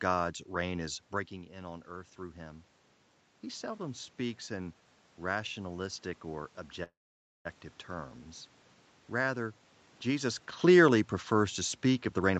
God's reign is breaking in on earth through him, he seldom speaks in rationalistic or objective terms. Rather, Jesus clearly prefers to speak of the reign of